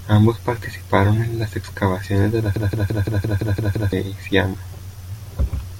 Ambos participaron en las excavaciones de las Diocleciano.